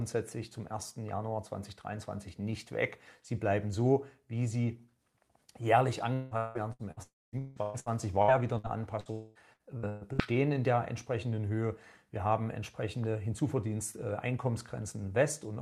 grundsätzlich zum 1. Januar 2023 nicht weg. Sie bleiben so, wie sie jährlich angepasst werden zum 1.7.22 war ja wieder eine Anpassung äh, bestehen in der entsprechenden Höhe. Wir haben entsprechende Hinzuverdiensteinkommensgrenzen äh, West und